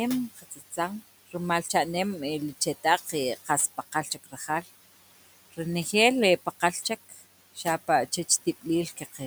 nem qatzatzan rimal cha'neem li chetaq qas paqal chek rajaal renjeel paqal chek xapa' chech tib'iliil